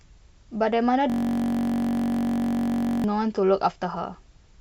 but their mother no one to look after her